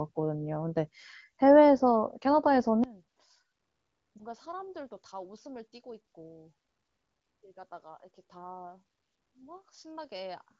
같거든요. 근데 해외에서, 캐나다에서는 뭔가 사람들도 다 웃음을 띠고 있고, 일 가다가 이렇게 다 막 신나게